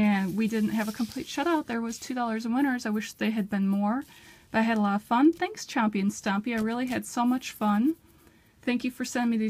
and we didn't have a complete shutout. There was $2 in winners. I wish they had been more, but I had a lot of fun. Thanks, Chompy and Stompy. I really had so much fun. Thank you for sending me these